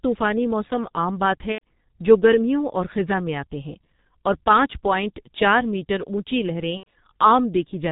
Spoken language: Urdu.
طوفانی موسم عام بات ہے جو گرمیوں اور خزاں میں آتے ہیں اور پانچ پوائنٹ چار میٹر اونچی لہریں عام دیکھی